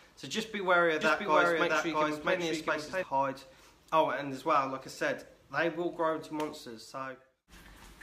So just be wary of that, guys. Make sure you give them plenty of spaces to hide. Oh, and as well, like I said, they will grow into monsters. So